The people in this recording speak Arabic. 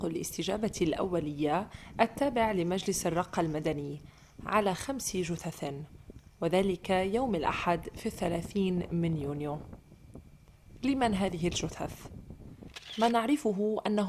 الاستجابة الأولية التابع لمجلس الرقة المدني على خمس جثث وذلك يوم الأحد في الثلاثين من يونيو لمن هذه الجثث؟ ما نعرفه أنهم